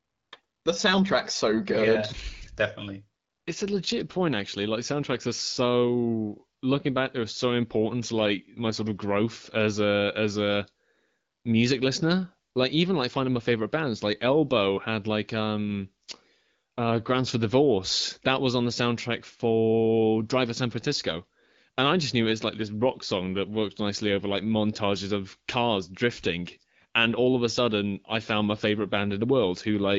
the soundtrack's so good. Yeah, definitely. It's a legit point, actually. Like soundtracks are so looking back, they were so important to like my sort of growth as a as a music listener. Like even like finding my favorite bands, like Elbow had like um uh Grounds for Divorce. That was on the soundtrack for Driver San Francisco. And I just knew it was like this rock song that worked nicely over like montages of cars drifting. And all of a sudden, I found my favorite band in the world who like